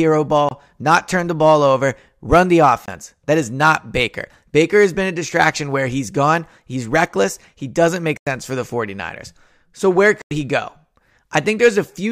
hero ball, not turn the ball over, run the offense. That is not Baker. Baker has been a distraction where he's gone, he's reckless, he doesn't make sense for the 49ers. So where could he go? I think there's a few